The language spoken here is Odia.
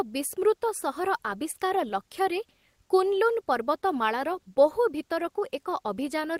ବିସ୍ମୃତ ସହର ଆବିଷ୍କାର ଲକ୍ଷ୍ୟରେ, କୁନ୍ଲୁନ୍ ପର୍ବତମାଳାର ବହୁ ଭିତରକୁ ଏକ ଅଭିଯାନରେ